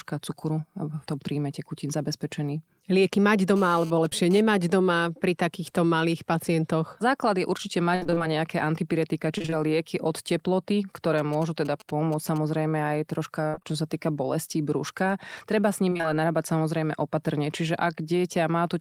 troška cukru v tom príjme tekutín zabezpečený lieky mať doma alebo lepšie nemať doma pri takýchto malých pacientoch? Základ je určite mať doma nejaké antipiretika, čiže lieky od teploty, ktoré môžu teda pomôcť samozrejme aj troška, čo sa týka bolesti brúška. Treba s nimi ale narábať samozrejme opatrne, čiže ak dieťa má tú